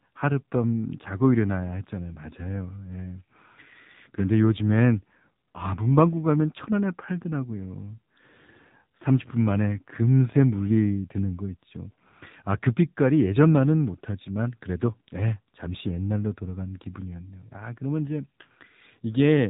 하룻밤 자고 일어나야 했잖아요. 맞아요. 예. 그런데 요즘엔 아, 문방구 가면 천 원에 팔더라고요. 30분 만에 금세 물이 드는 거 있죠. 아, 그 빛깔이 예전만은 못하지만 그래도 예, 잠시 옛날로 돌아간 기분이었네요. 아, 그러면 이제 이게